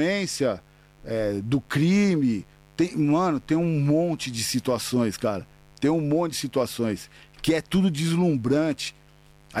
influência é, do crime. Tem, mano, tem um monte de situações, cara. Tem um monte de situações que é tudo deslumbrante. Aí